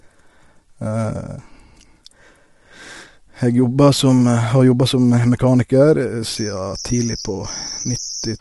Jeg jobba som har jobba som mekaniker sia tidlig på nittitallet.